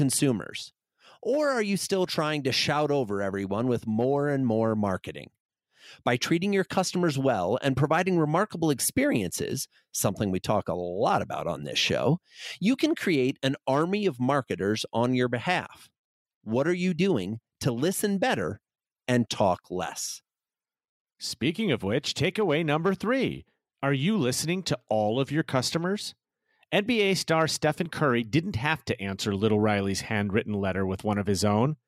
consumers? Or are you still trying to shout over everyone with more and more marketing? By treating your customers well and providing remarkable experiences, something we talk a lot about on this show, you can create an army of marketers on your behalf. What are you doing to listen better and talk less? Speaking of which, takeaway number three are you listening to all of your customers? NBA star Stephen Curry didn't have to answer Little Riley's handwritten letter with one of his own,